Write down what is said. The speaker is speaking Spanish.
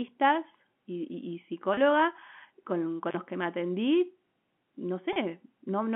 psicoanalistas y, psicóloga con, los que me atendí, no sé, no,